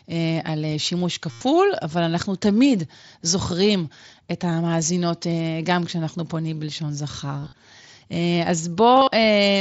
על שימוש כפול, אבל אנחנו תמיד זוכרים את המאזינות גם כשאנחנו פונים בלשון זכר. אז בוא,